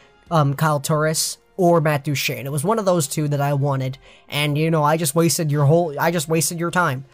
um, Kyle Turris or Matt Duchene. It was one of those two that I wanted, and you know, I just wasted your whole. I just wasted your time.